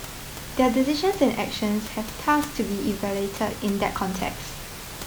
their decisions and actions have thus to be evaluated in that context